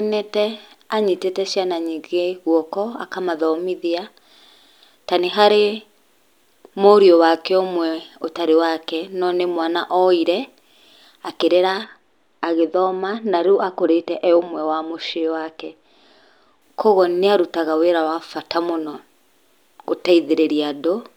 nĩtwonete anyitĩte ciana nyingĩ guoko, akamathomithia, ta nĩ harĩ mũriũ wake ũmwe, ũtarĩ wake, no nĩ mwana oire, akĩrera, agĩthoma, na rĩu akũrĩte e ũmwe wa mũciĩ wake. Koguo nĩarutaga wĩra wa bata mũno gũteithĩrĩria andũ,